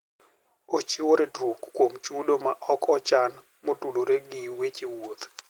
Ochiwo ritruok kuom chudo ma ok ochan ma otudore gi weche wuoth.